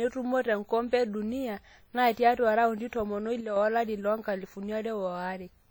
tenetumo tenkompe edunia naa tiatua raundi tomon oile olari le nkalisuni are oare.